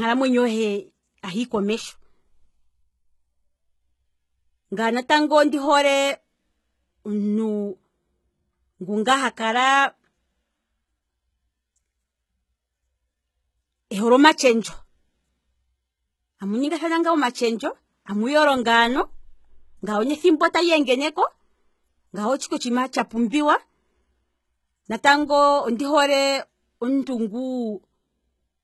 hohe ahii komesho, ngaye tango ondi hole omuntu ngu, ngaa hakala ehole omatshendjo, amu ningathana ngaa omatshendjo, amu yolo ngaano, ngawo nethimbo otali engeneko, ngawo otsho ike otshiima tsha pumbiwa, natango ondi hole omuntu nguu